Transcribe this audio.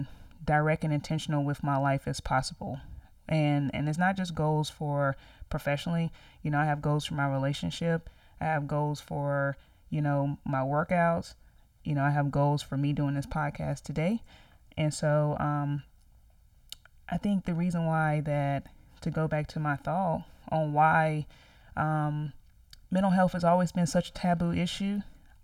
direct and intentional with my life as possible. And and it's not just goals for professionally. You know, I have goals for my relationship. I have goals for you know my workouts you know, I have goals for me doing this podcast today. And so um, I think the reason why that, to go back to my thought on why um, mental health has always been such a taboo issue,